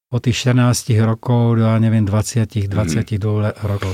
od tých 14 rokov do, ja neviem, 20, 22 hmm. rokov.